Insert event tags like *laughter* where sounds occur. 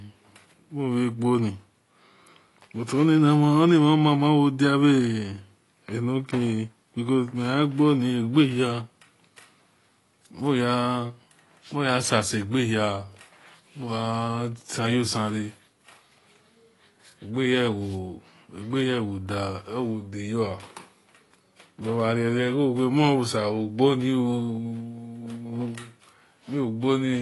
movegeni but onivawogevi enakae meagoni agehi moyasasegehi mevasiusira *hesitation* agehi wodayoa mearorae gowe mohisagani ooooooo mea gani